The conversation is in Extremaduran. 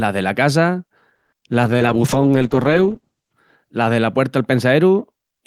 las dela casa, las del abuçón el correu, las dela puerta'l pensaeru